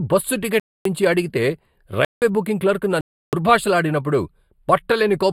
bus టిక్కెట్ల గురించి అడిగితే రైల్వే బుకింగ్ క్లర్క్ నన్ను దుర్భాషలాడినప్పుడు పట్టలేని